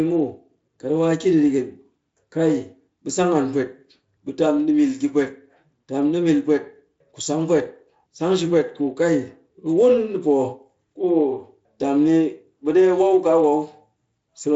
ni muw. Kat a waa a ki ɗi ɗikin, ɓe sang an pwet. Ɓe tam ɗi ɓil ki pwet, ku sang pwet. Sang yi pwet ku kai, ku wun nipoo ku tam ni, ɓe ɗee wau kaa wau. Sɨrop